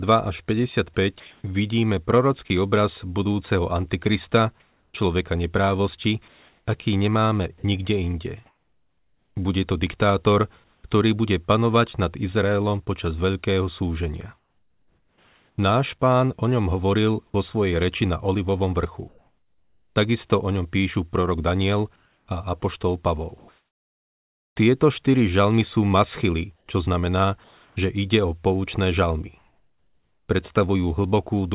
až 55 vidíme prorocký obraz budúceho Antikrista, človeka neprávosti, aký nemáme nikde inde. Bude to diktátor, ktorý bude panovať nad Izraelom počas veľkého súženia. Náš pán o ňom hovoril vo svojej reči na Olivovom vrchu. Takisto o ňom píšu prorok Daniel a apoštol Pavol. Tieto štyri žalmy sú maschily, čo znamená, že ide o poučné žalmy. Predstavujú hlbokú